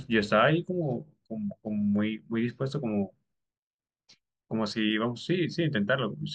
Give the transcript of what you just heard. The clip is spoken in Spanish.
yo estaba ahí como, como, como muy, muy dispuesto, como, como si íbamos, sí, sí, intentarlo, como si